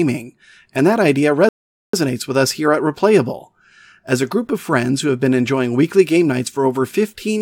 gaming, and that idea resonates with us here at Replayable. As a group of friends who have been enjoying weekly game nights for over 15